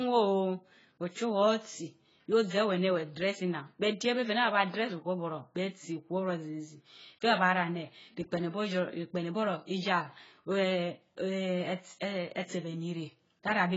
Onuun weh ooo ochowor otsi béh ozéh ewén anór wéh dress nnan. Be tien beh Fene ba ba dress ukwóbóroh bé tsi okwóboró zizizi bé éba ra a neh ri pén ibóró ijóro, ri pén iboro ijia eehem, ehmm etse beni ren, arabéh